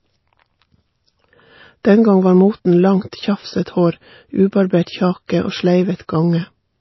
Den gang var moten langt, tjafset hår, ubarbert kjake og sleivet gange.